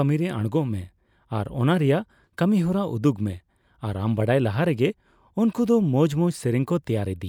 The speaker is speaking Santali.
ᱠᱟᱹᱢᱤ ᱨᱮ ᱟᱸᱲᱜᱳᱜ ᱢᱮ ᱟᱨ ᱚᱱᱟ ᱨᱮᱭᱟᱜ ᱠᱟᱹᱢᱤ ᱦᱚᱨᱟ ᱩᱫᱩᱜᱽ ᱢᱮ, ᱟᱨ ᱟᱢ ᱵᱟᱰᱟᱭ ᱞᱟᱦᱟᱨᱮ ᱜᱮ ᱩᱱᱠᱩ ᱫᱚ ᱢᱚᱡᱽ ᱢᱚᱡᱽ ᱥᱮᱨᱮᱧ ᱠᱚ ᱛᱮᱭᱟᱨ ᱤᱫᱤᱭᱟ